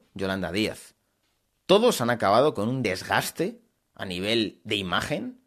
Yolanda Díaz. Todos han acabado con un desgaste a nivel de imagen